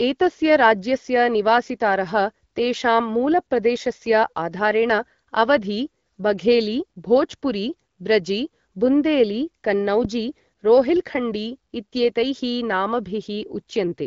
एतस्य राज्यस्य निवासितारः. तेषां मूल प्रदेशस्य आधारेण अवधी, बघेली, भोज्पुरी, ब्रजी, बुन्देली, कन्नौजी, रोहिल्खण्डी इत्येतैः नामभिः उच्यन्ते।